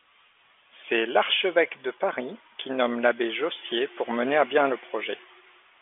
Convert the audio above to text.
C'est l'archevêque de Paris qui nomme l'abbé Jossier pour mener à bien le projet.